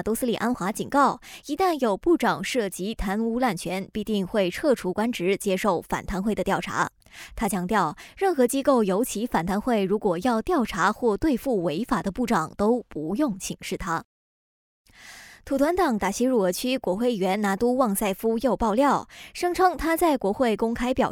督斯里安华警告，一旦有部长涉及贪污滥权，必定会撤除官职，接受反贪会的调查。他强调，任何机构，尤其反贪会，如果要调查或对付违法的部长，都不用请示他。土团党达西入俄区国会议员拿督旺塞夫又爆料，声称他在国会公开表